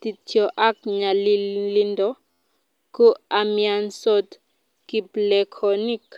kaitityo ak nyalilindo ko imiansot kiplekonik